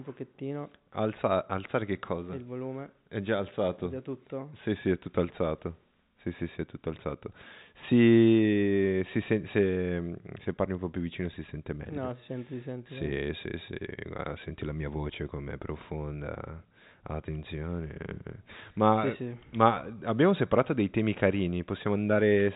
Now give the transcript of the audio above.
pochettino. Alza, alzare che cosa? Il volume. È già alzato? È già tutto? Sì, sì, è tutto alzato. Sì, sì, sì, è tutto alzato. Si, si sen- se, se parli un po' più vicino si sente meglio. No, si sente, si sente. Sì, meglio. sì, sì. Guarda, senti la mia voce com'è profonda. Attenzione. Ma, sì, sì. ma abbiamo separato dei temi carini. Possiamo andare,